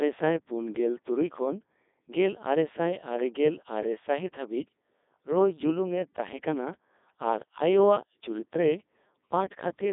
ᱯᱩᱱᱜᱮᱞ ᱛᱩᱨᱩᱭ ᱠᱷᱚᱱ ᱜᱮᱞ ᱟᱨᱮᱥᱟᱭ ᱟᱨᱮᱜᱮᱞ ᱟᱨᱮ ᱥᱟᱹᱦᱤᱛ ᱦᱟᱹᱵᱤᱡ ᱨᱚᱭ ᱡᱩᱞᱩᱝ ᱮ ᱛᱟᱦᱮᱸ ᱠᱟᱱᱟ ᱟᱨ ᱟᱭᱳᱟᱜ ᱪᱩᱨᱤᱛᱨᱮᱭ ᱯᱟᱴᱷ ᱠᱷᱟᱹᱛᱤᱨ